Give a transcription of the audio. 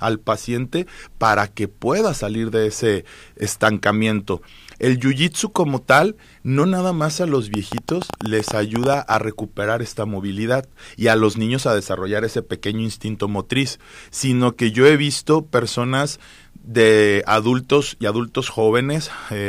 al paciente para que pueda salir de ese estancamiento el jiu-jitsu como tal, no nada más a los viejitos les ayuda a recuperar esta movilidad y a los niños a desarrollar ese pequeño instinto motriz, sino que yo he visto personas de adultos y adultos jóvenes, eh,